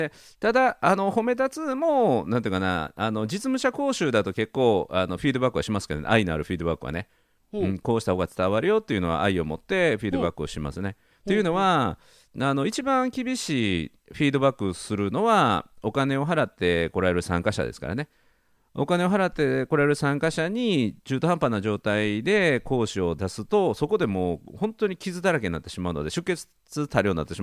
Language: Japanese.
ただ、あの、褒め立つも、なんていうかな、あの、実務者講習だと結構、あの、フィードバックはしますけど、ね、愛のあるフィードバックはね、ううん、こうした方が伝わるよっていうのは愛を持ってフィードバックをしますね。というのは、あの、一番厳しいフィードバックするのは、お金を払って来られる参加者ですからね。お金を払ってこれる参加者に中途半端な状態で講師を出すとそこでもう本当に傷だらけになってしまうので出血多量になってし